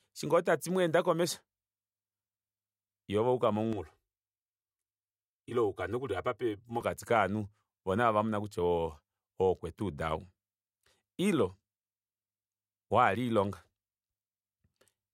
eshi ngoo tati mweenda komesho yoo ove owayuka momunghulo ile wayuka nokuli mokati kovanhu voo navo ovamona kutya oo ou okwetuuda ou ile wahala oilonga